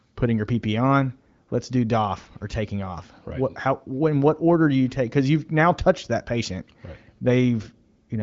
Putting your PP on. Let's do doff or taking off. Right. What, how? When? What order do you take? Because you've now touched that patient. Right. They've, you